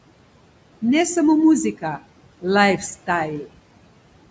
Ne samo muzika, lajfstajl.